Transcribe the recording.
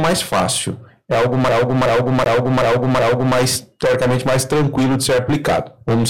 mais fácil é algo mais, teoricamente, mais tranquilo de ser aplicado. Ou não